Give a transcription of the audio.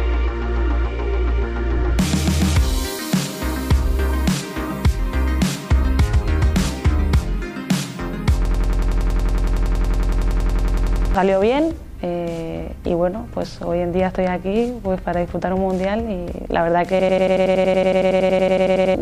salió bien eh, y bueno, pues hoy en día estoy aquí pues para disfrutar un mundial y la verdad